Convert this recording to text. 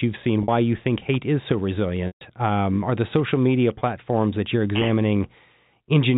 you've seen, why you think hate is so resilient. Um, are the social media platforms that you're examining engineering